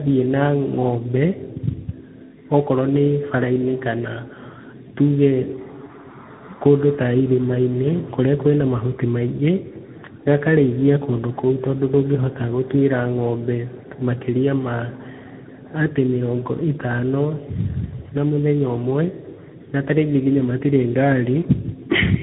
na ng'ombe okorwo nĩ bara-inĩ kana tuge kũndũ ta irĩma-inĩ kũrĩa kwĩna mahuti maingĩ, gakarĩithia kũndũ kũu, tondũ ndũngĩhota gũtuĩra ng'ombe makĩria ma atĩ mĩrongo ĩtano, na mũthenya ũmwe, na ta rĩngĩ nginya matirĩ ngari,